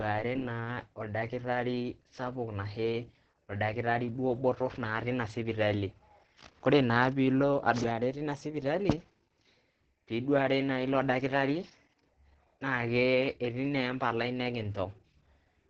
aduare naa oldakitari sapuk anashe oldakitari duo boror naa tina sipitali. Kore naa piilo aduare tina sipitali, piduare naa ilo dakitari naake etii naa empalai nekinjo,